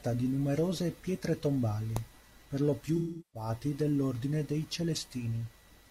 di numerose pietre tombali, per lo più abati dell'Ordine dei Celestini.